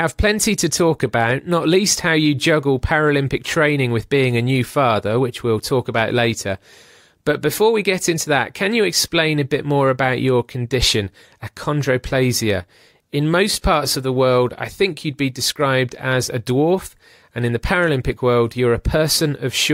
have plenty to talk about, not least how you juggle Paralympic training with being a new father, which we'll talk about later. But before we get into that, can you explain a bit more about your condition, achondroplasia? In most parts of the world, I think you'd be described as a dwarf, and in the Paralympic world, you're a person of short